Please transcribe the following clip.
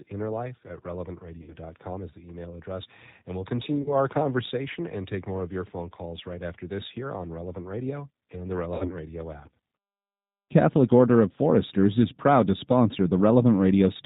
innerlife at relevantradio.com is the email address. And we'll continue our conversation and take more of your phone calls right after this here on Relevant Radio and the Relevant Radio app. Catholic Order of Foresters is proud to sponsor the Relevant Radio